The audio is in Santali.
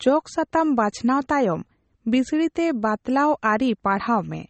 ᱡᱚᱜᱚ ᱥᱟᱛᱟᱢ ᱵᱟᱪᱷᱚᱱᱟᱣ ᱛᱟᱭᱚᱢ, ᱵᱤᱥᱲᱤᱛᱮ ᱵᱟᱛᱞᱟᱣ ᱟᱹᱨᱤ ᱯᱟᱲᱦᱟᱣ ᱢᱮ᱾